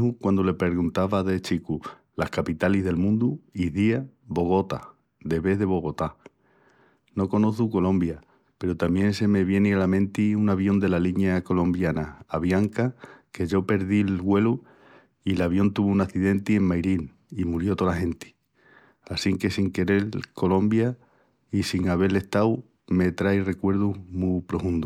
iju que quandu le perguntava de chicu las capitalis del mundu izía Bogota de vés de Bogotá. No conoçu Colombia peru tamén se me vieni ala menti un avión dela linia colombiana Avianca que yo perdí'l vuelu i l'avión tuvu un acidenti en Mairil i murió tola genti. Assinque sin querel Colombia, i sin avel estau, me trai recuerdus mu prohundus.